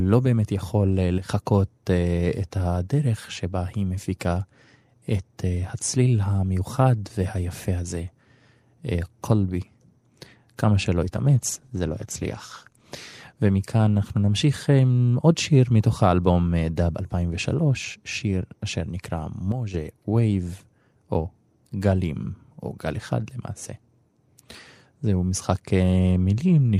לא באמת יכול לחקות את הדרך שבה היא מפיקה את הצליל המיוחד והיפה הזה, קולבי. כמה שלא יתאמץ, זה לא יצליח. ומכאן אנחנו נמשיך עם עוד שיר מתוך האלבום אה, דאב 2003, שיר אשר נקרא מוז'ה וייב, או גלים, או גל אחד למעשה. זהו משחק אה, מילים,